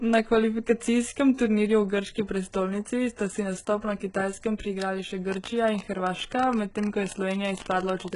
Na kvalifikacijskem turnirju v grški prestolnici sta si nastop na Kitajskem priigrali še Grčija in Hrvaška, medtem ko je Slovenija izpadla v